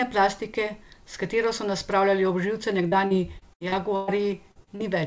plastike, s katero so nas spravljali ob živce nekdanji jaguarji, ni